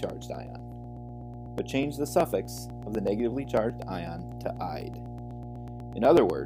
charged ion, but change the suffix of the negatively charged ion to "-ide". In other words,